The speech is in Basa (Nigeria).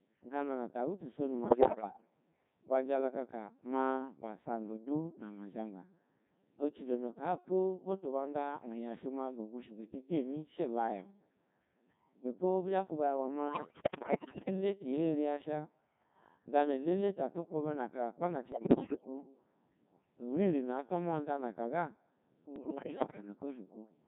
ganena ta butu so name zanga ba zalajal naa sanga fu na ma zanga ozilo hea po butu nda. Tihinya shima gushigo teni shila ya be bizhe kuba ma gana elele tiye eriya sha gana elele ta kuba naka lapanhe anda na-aheaga uhuri aurana koshiko